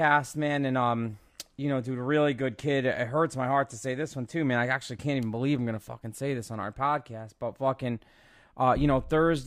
man, and um, you know, dude, a really good kid. It hurts my heart to say this one too, man. I actually can't even believe I'm gonna fucking say this on our podcast, but fucking, uh, you know, Thursday